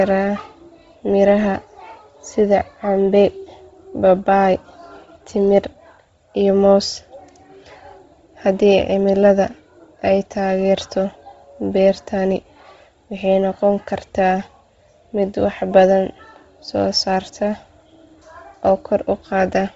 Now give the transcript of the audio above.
Kara miraha sidha canbe, babaay, timir iyo moos. Hadi cilimadha ey tageerto beertani waxey noqon karta mid wax badhan soosarta oo kor uqadaa